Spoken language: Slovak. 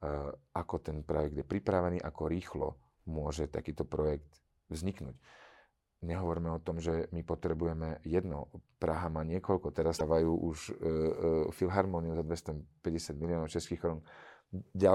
ako ten projekt je pripravený, ako rýchlo môže takýto projekt vzniknúť. Nehovorme o tom, že my potrebujeme jedno. Praha má niekoľko. Teraz stavajú už e, e za 250 miliónov českých korun.